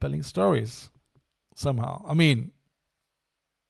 compelling stories. Somehow. I mean,